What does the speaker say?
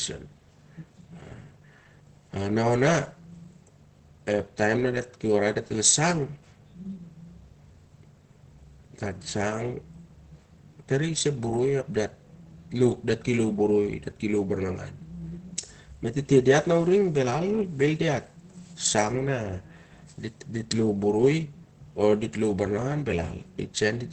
Na ana ep tian dat ki warai dat el shang, dat shang, tare isa ep bproi ep dat ki lou baranangan. me tete diat na uring belal, bel. bel diat shang na di loua boroi o diat shang na di loua boroi o diat loua baranangan, belhat dit sen dit